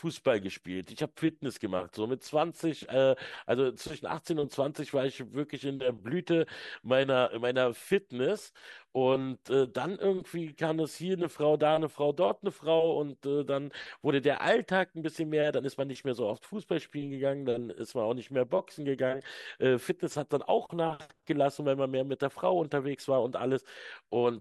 Fußball gespielt. Ich habe Fitness gemacht. So mit 20, äh, also zwischen 18 und 20 war ich wirklich in der Blüte meiner, meiner Fitness. Und äh, dann irgendwie kam es hier eine Frau, da eine Frau, dort eine Frau. Und äh, dann wurde der Alltag ein bisschen mehr. Dann ist man nicht mehr so oft Fußball spielen gegangen. Dann ist man auch nicht mehr Boxen gegangen. Äh, Fitness hat dann auch nachgelassen, weil man mehr mit der Frau unterwegs war und alles. Und